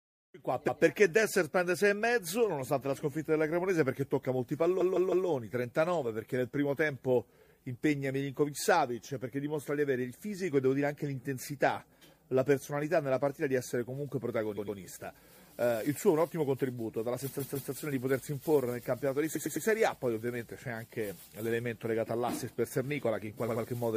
Qua, perché Dessert prende 6,5 nonostante la sconfitta della Cremonese perché tocca molti palloni, 39 perché nel primo tempo impegna Milinkovic Savic perché dimostra di avere il fisico e devo dire anche l'intensità, la personalità nella partita di essere comunque protagonista. Eh, il suo è un ottimo contributo, dalla sensazione di potersi imporre nel campionato di Serie A, poi ovviamente c'è anche l'elemento legato all'assist per Sernicola che in qualche modo